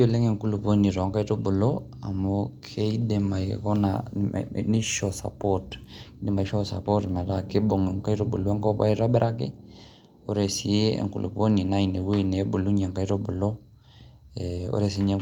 oleng' enkulukuoni toonkaitubulu amu keidim aikuna nisho support metaa kiibung' nkaitubuku enkoip aitobiraki, ore sii enkulukuoni naa inewueji ebukunyie inkaitubulu ee ore sininye